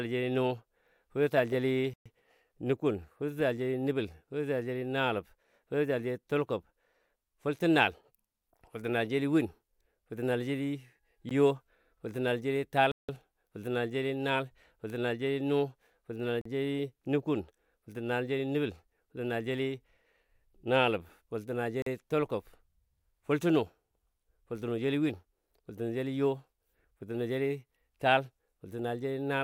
taal jeli nu, futə taal jeli nukun, futə taal jeli nəbəl, futə taal jeli naaləb futetaal jeli tulkub, fultə naal. fultə naal jeli win, fultə naal jeli yo, fultə naal jeli taal, fultə naal jeli naal, fultə naal jeli nu, fultə naal jeli nukun, fultə naal jeli nəbəl, fultə naal jeli naaləb fultə naal jeli tulkub. fultɔ nu, fultɔ nu jeli win, fultɔ nu jeli yo, fultɔ nu jeli taal, fultɔ naal jeli naal.